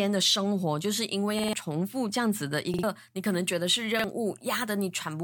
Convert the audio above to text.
的生活，就是因为要重复这样子的一个，你可能觉得是任务压得你喘不